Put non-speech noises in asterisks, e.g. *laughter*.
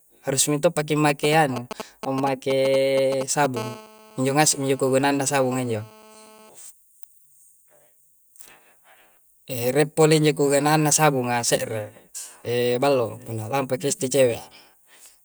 Harus mintoppaki mmake anu, ammake *hesitation* sabung. Injo ngase mi njo kegunaanna sabunga njo. Erie pole njo keguananna sabunga, se're. Eballo punna lampaki sitte cewek a,